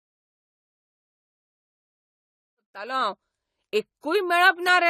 म्हज्या घरा लागीं गरीब लोकांक रावपाक घर सोदतालों हांव, एक्कूय मेळप ना रे?